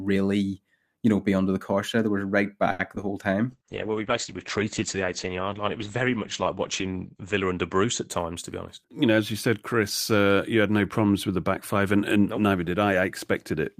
really you know, be under the cosh there. They were right back the whole time. Yeah, well, we basically retreated to the 18 yard line. It was very much like watching Villa under Bruce at times, to be honest. You know, as you said, Chris, uh, you had no problems with the back five, and, and nope. neither did I. I expected it